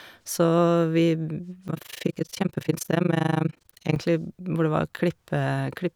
Så vi va fikk et kjempefint sted med egentlig bm hvor det var klippe